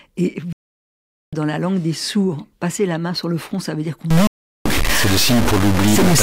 et vous dans la langue des sourds, passer la main sur le front, ça veut dire qu'on oublie. C'est le signe pour l'oubli. C'est le,